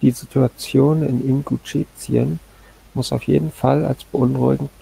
Die Situation in Inguschetien muss auf jeden Fall als beunruhigend